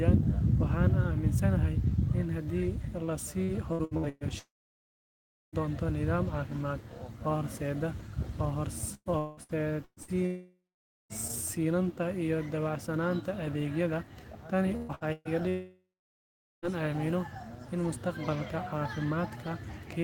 Waxaan aaminsanahay in haddii la sii horumariyo, doonto nidaam caafimaad oo horseeda sinnaanta iyo dabacsanaanta adeegyada. Tani waxay iga aan aamino in mustaqbalka caafimaadka